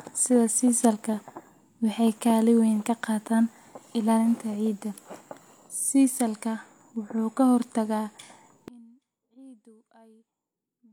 sida sisalka waxay kaalin weyn ka qaataan ilaalinta ciidda. Sisalku wuxuu ka hortagaa